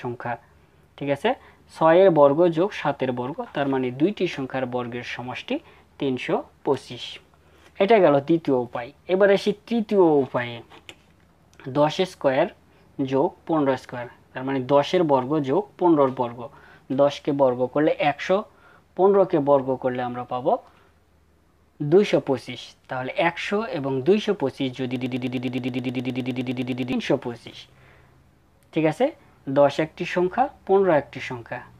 সংখ্যা ঠিক আছে ছয়ের বর্গ যোগ সাতের বর্গ তার মানে দুইটি সংখ্যার বর্গের সমষ্টি তিনশো পঁচিশ এটা গেল দ্বিতীয় উপায় এবার আসি তৃতীয় উপায়ে দশ স্কোয়ার যোগ পনেরো স্কোয়ার তার মানে দশের বর্গ যোগ পনেরোর বর্গ দশকে বর্গ করলে একশো পনেরোকে বর্গ করলে আমরা পাবো দুইশো পঁচিশ তাহলে একশো এবং দুইশো পঁচিশ যদি তিনশো পঁচিশ ঠিক আছে দশ একটি সংখ্যা পনেরো একটি সংখ্যা